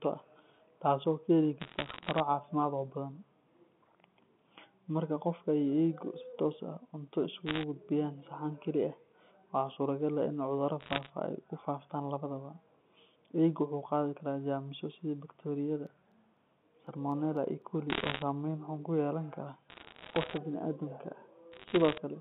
ah, taasoo keeni karta khataro caafimaad oo badan. Marka qofka iyo eygu ay si toos ah cunto isugu gudbiyaan saxan keli ah, waxaa suuragal ah in cudurro faafa ay ku faaftaan labadaba. Eygu wuxuu qaadi karaa jeermisyo sida bakteeriyada Salmonella ama E. coli oo saameyn xun ku yeelan kara qofka bini’aadamka ah. Sidoo kale,